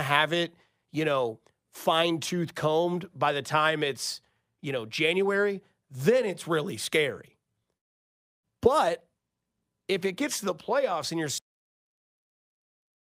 have it, you know, fine tooth combed by the time it's, you know, January, then it's really scary. But if it gets to the playoffs and you're seeing